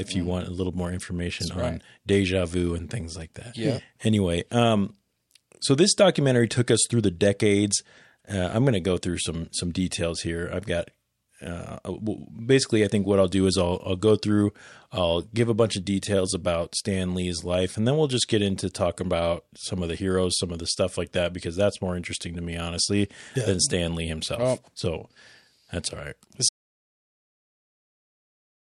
if you mm-hmm. want a little more information on deja vu and things like that. Yeah. Anyway, um, so this documentary took us through the decades. Uh, I'm going to go through some some details here. I've got uh, uh basically, I think what I'll do is I'll, I'll go through, I'll give a bunch of details about Stan Lee's life, and then we'll just get into talking about some of the heroes, some of the stuff like that, because that's more interesting to me, honestly, yeah. than Stan Lee himself. Oh. So that's all right. This